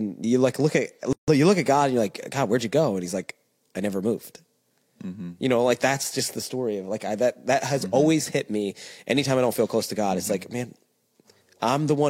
and you like look at you look at God, and you're like, God, where'd you go? And He's like, I never moved. Mm-hmm. You know, like that's just the story of like I that that has mm-hmm. always hit me. Anytime I don't feel close to God, mm-hmm. it's like, man, I'm the one